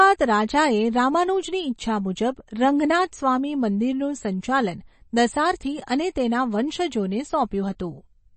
રાજાએ રામાનુજની ઈચ્છા મુજબ રંગનાથસ્વામી મંદિરનું સંચાલન દસારથી અને તેના વંશજોને સોંપ્યું હતું.